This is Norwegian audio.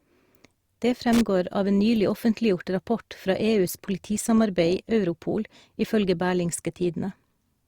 Det fremgår av en nylig offentliggjort rapport fra EUs politisamarbeid Europol, ifølge Berlingske Tidende.